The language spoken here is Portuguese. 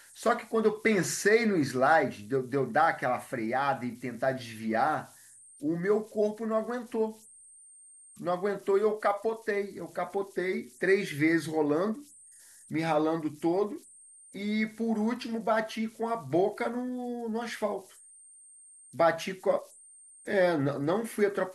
Só que quando eu pensei no slide, de eu, de eu dar aquela freada e tentar desviar, o meu corpo não aguentou. Não aguentou e eu capotei. Eu capotei três vezes rolando. me ralando todo. E por último, bati com a boca no, no asfalto. Bati com a, é, n- não fui